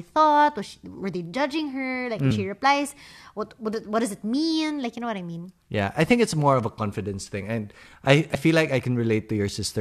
thought. Was she, were they judging her? Like mm. if she mm. replies, what what what does it mean? Like you know what I mean? Yeah, I think it's more of a confidence thing, and I feel like I can relate to your sister